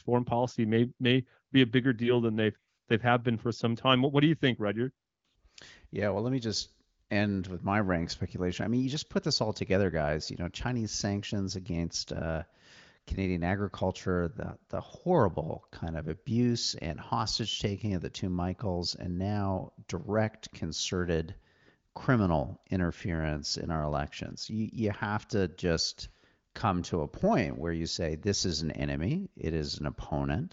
foreign policy may may be a bigger deal than they've they've have been for some time. What, what do you think, Rudyard? Yeah, well, let me just end with my rank speculation. I mean, you just put this all together, guys. You know, Chinese sanctions against uh, Canadian agriculture, the the horrible kind of abuse and hostage taking of the two Michaels, and now direct, concerted criminal interference in our elections. You you have to just come to a point where you say this is an enemy, it is an opponent